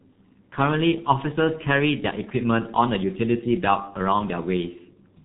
currently officers carry their their equipment on a utility belt around their waists